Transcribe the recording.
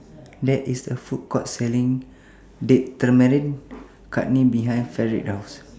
There IS A Food Court Selling Date Tamarind Chutney behind Fredric's House